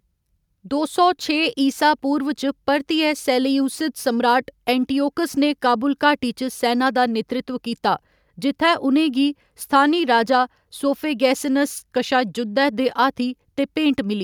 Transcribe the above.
दो सौ छे ईसा पूर्व च परतियै सेलेयूसिद सम्राट एंटिओकस ने काबुल घाटी च सैना दा नेतृत्व कीता जित्थै उ'नें गी स्थानी राजा सोफेगैसेनस कशा जुद्धै दे हाथी ते भेंट मिली।